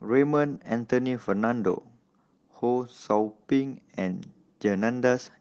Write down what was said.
Raymond Anthony Fernando Ho Sou Ping and Janadas